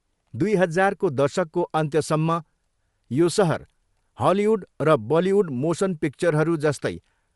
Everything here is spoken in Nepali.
दुई हजारको दशकको अन्त्यसम्म यो सहर हलिउड र बलिउड मोसन पिक्चरहरू जस्तै